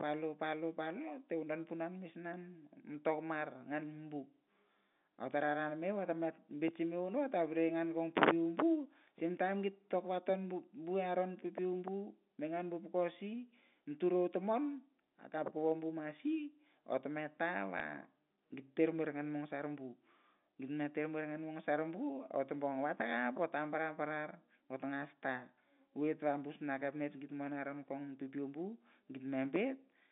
palopalo ote wundan punan misnah me tang mar bu ote raramei ote me bit siwunoh ote uri ngan kong poko bu simtaim tok wat kong bu aron pipiu bu mengan pukosih me turou ta mon akap ko bu ma sim ote me tawa gite marngan bu gite ter murngan bu shar bu ote bong wata kaportambaran otenasta wit na kepnits git mon kong pipiu bu git me bit.